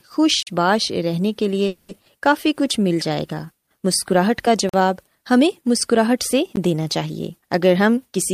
خوش باش رہنے کے لیے کافی کچھ مل جائے گا مسکراہٹ کا جواب ہمیں مسکراہٹ سے دینا چاہیے اگر ہم کسی